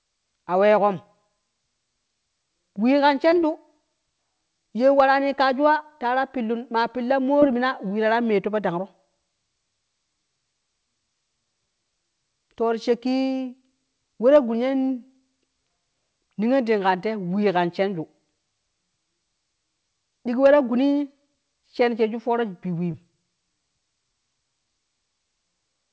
a weegon wii kan shenju, ye waranii kajuwa tara pillun maa pilla moo ti mina wii tara metto po dangro, to ti shekk iwe tagun ye niyon ding kante, wii kan shen digi weta guni shen sheeju fooro bi she wiim,